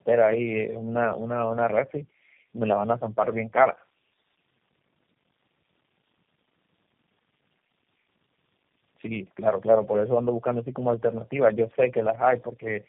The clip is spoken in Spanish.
meter ahí eh, una, una, una refri y me la van a zampar bien cara. Sí, claro, claro, por eso ando buscando así como alternativas. Yo sé que las hay porque